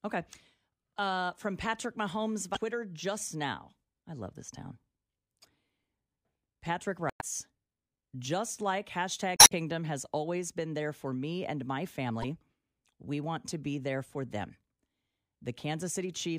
Okay. Uh, from Patrick Mahomes Twitter just now. I love this town. Patrick writes, just like hashtag Kingdom has always been there for me and my family, we want to be there for them. The Kansas City Chiefs